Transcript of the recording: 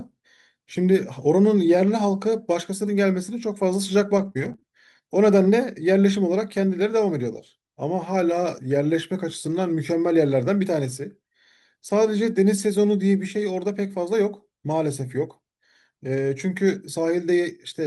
Şimdi oranın yerli halkı başkasının gelmesine çok fazla sıcak bakmıyor. O nedenle yerleşim olarak kendileri devam ediyorlar. Ama hala yerleşmek açısından mükemmel yerlerden bir tanesi. Sadece deniz sezonu diye bir şey orada pek fazla yok. Maalesef yok. Ee, çünkü sahilde işte